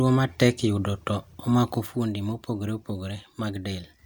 tuo matek yudo to omako fuondi maopogore opogore mag del.